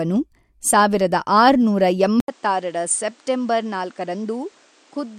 ಸಾವಿರದ ಆರುನೂರ ಎಂಬತ್ತಾರರ ಸೆಪ್ಟೆಂಬರ್ ನಾಲ್ಕರಂದು